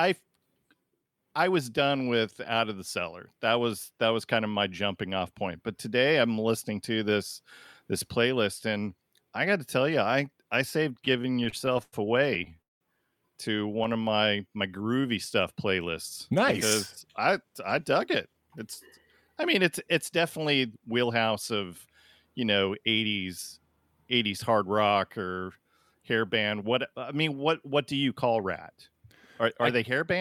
I I was done with Out of the Cellar. That was that was kind of my jumping off point. But today I'm listening to this this playlist and I got to tell you I I saved giving yourself away to one of my my groovy stuff playlists. Nice. Because I I dug it. It's I mean it's it's definitely wheelhouse of you know 80s 80s hard rock or hair band what I mean what what do you call Ratt? Are, are I, they hair